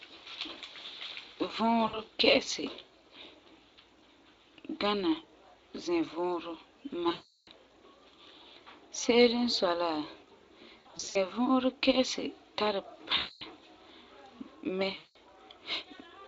vuurɔ kɛ'ɛsi gana zɛvuurɔ Se'ere n sɔi la, zɛvuurɔ kɛ'ɛsi tari mɛ